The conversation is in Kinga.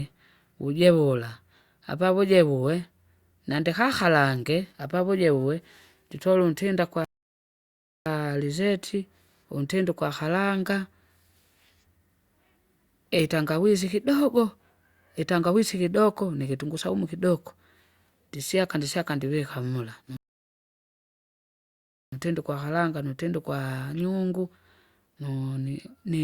ujevula apavuje vuwe, nandihaharange apavuje vuwe, nditole untinda kwa arizeti, untinde kwa karanga, itangawizi kidogo! itangawizi kidoko nikitunguu saumu kidoko, ndisyaka ndisyaka ndivika mula muntinde ukwaharanga nutinde ukwaa nyungu, nuu- ni-